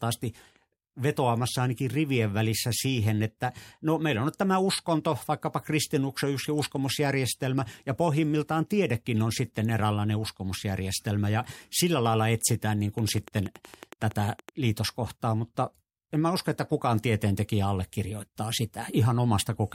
hartaasti vetoamassa ainakin rivien välissä siihen, että no meillä on tämä uskonto, vaikkapa kristinuksen yksi uskomusjärjestelmä ja pohjimmiltaan tiedekin on sitten eräänlainen uskomusjärjestelmä ja sillä lailla etsitään niin kuin sitten tätä liitoskohtaa, mutta en mä usko, että kukaan tieteentekijä allekirjoittaa sitä ihan omasta